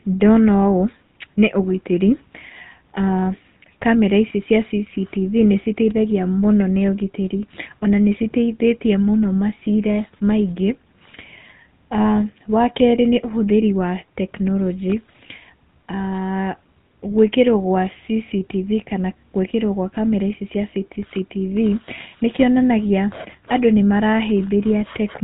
ndona ũũ nĩ ũgitĩri. aah Kamera ici cia CCTV nĩciteithagia mũno nĩ ũgitĩri. Ona nĩciteithĩtie mũno macira maingĩ. aah Wa kerĩ, nĩ ũhũthĩri wa tekinoronjĩ. aah Gwĩkĩrwo kwa CCTV kana gwĩkĩrwo gwa kamera ici cia CCTV nĩkĩonanagia andũ nĩmarahĩmbĩria